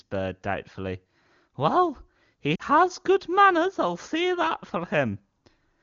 Bird doubtfully. Well, he has good manners, I'll say that for him.